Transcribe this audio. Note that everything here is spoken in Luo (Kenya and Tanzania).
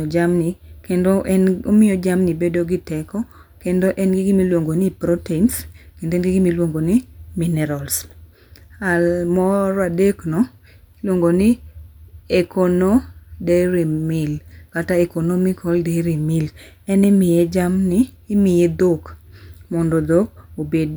jamni kendo en omiyo jamni bedo gi teko kendo engi gima iluongoni poroteins kendo engi gima iluongoni minerals mar adekno iluongoni econo dairy meal kata economical dairy meal en imiye jamni, imiye dhok mondo dhok obed